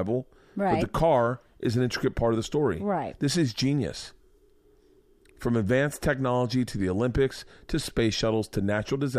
right. but the car is an intricate part of the story. Right. This is genius. From advanced technology to the Olympics to space shuttles to natural